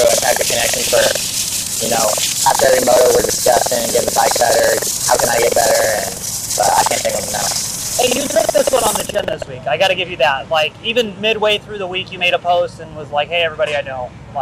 and Factory Connection for, you know, after every moto we're discussing getting the bike better, how can I get better, and but I can't thank them enough. Hey, you took this one on the chin this week. I got to give you that. Like, even midway through the week, you made a post and was like, "Hey, everybody, I know,